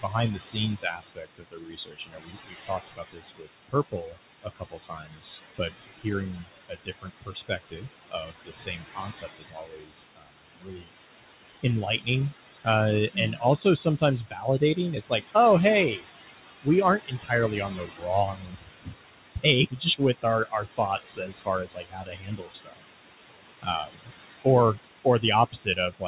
behind the scenes aspect of the research. You know, we we've talked about this with Purple a couple times, but hearing a different perspective of the same concept is always um, really enlightening uh, mm-hmm. and also sometimes validating. It's like, oh, hey, we aren't entirely on the wrong page with our, our thoughts as far as like how to handle stuff. Um, or or the opposite of like,